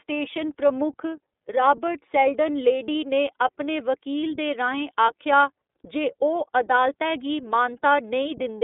station प्रमुख, Robert Selden लेडी ने अपने वकील दे राहें आखेआ जे ओह्‌‌ अदालतै गी मानता नेईं दिंदे